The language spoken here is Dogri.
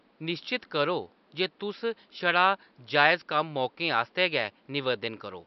निश्चत करो जे तुस छड़ा जायज़ कम्म मौकें आस्तै गै नवेदन करो।